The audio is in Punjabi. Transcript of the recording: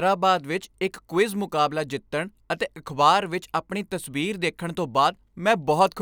ਹੈਦਰਾਬਾਦ ਵਿੱਚ ਇੱਕ ਕੁਇਜ਼ ਮੁਕਾਬਲਾ ਜਿੱਤਣ ਅਤੇ ਅਖਬਾਰ ਵਿੱਚ ਆਪਣੀ ਤਸਵੀਰ ਦੇਖਣ ਤੋਂ ਬਾਅਦ ਮੈਂ ਬਹੁਤ